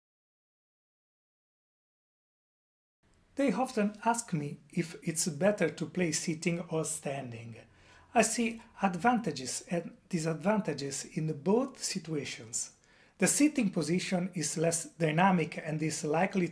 They often ask me if it's better to play sitting or standing. I see advantages and disadvantages in both situations. The sitting position is less dynamic and is likely